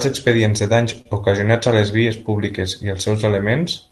els expedients de danys ocasionats a les vies públiques i els seus elements,